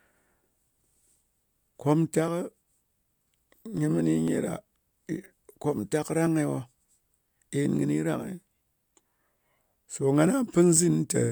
komtakɨ nyi mɨni nyet ɗa? Komtak rang-e wo? En kɨni rang-e? So ngana pɨn nzin tè,